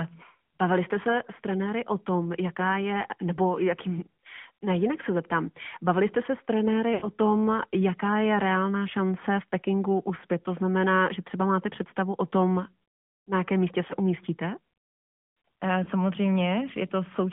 Bavili jste se s trenéry o tom, jaká je, nebo jakým, ne, jinak se zeptám, bavili jste se s trenéry tom, jaká je reálná šance v Pekingu uspět? To znamená, že třeba máte představu o tom, na jakém místě se umístíte? Eh, samozřejmě, je to součást